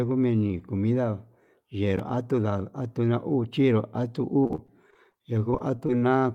kundemi comida yetuu atundava, atuna uu chinro atuda nduu uu anuta na'a